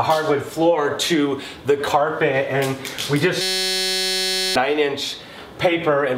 hardwood floor to the carpet and we just nine inch paper and